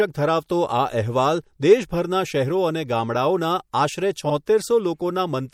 ધરાવતો આ અહેવાલ દેશભરના શહેરો અને ગામડાઓના આશરે છોત્તેરસો લોકોના